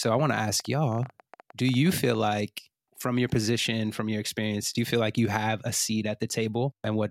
so I want to ask y'all do you feel like, from your position, from your experience, do you feel like you have a seat at the table? And what